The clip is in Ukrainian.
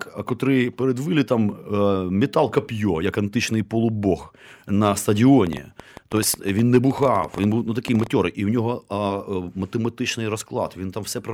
котрий перед вилітом метал капйо як античний полубог на стадіоні. Тобто він не бухав, він був ну такий матьорий, і в нього а, е, математичний розклад. Він там все